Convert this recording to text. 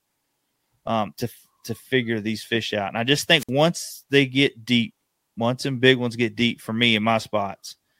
um, to, to figure these fish out. And I just think once they get deep, once some big ones get deep for me in my spots,